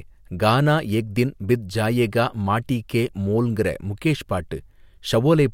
கானா எக் தின் பித் ஜாயேகா மாட்டீக்கே மோல்ங்குற முகேஷ் பாட்டு ஷஓலே